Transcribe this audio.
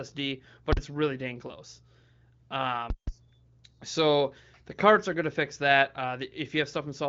SSD, but it's really dang close. Um, so the carts are going to fix that. Uh, the, if you have stuff installed